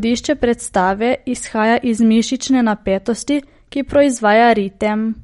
Izhodišče predstave izhaja iz mišične napetosti, ki proizvaja ritem.